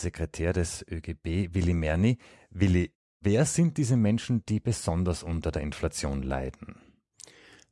Sekretär des ÖGB, Willi Merni. Willi, Wer sind diese Menschen, die besonders unter der Inflation leiden?